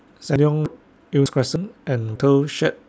SAM Leong Eunos Crescent and Vital Shared